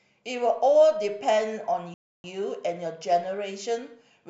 it will all depend on you and your generation